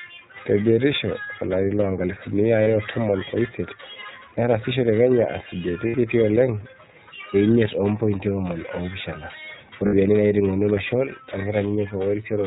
Tebiotisho, to lari loonkalifuni are o tomon o isiet netasishore Kenya esajati kiti oleng e imiet o mpointi tomon o pishana o ropiyiani naitijingu olosho tenintanyanyuk wenerisioroto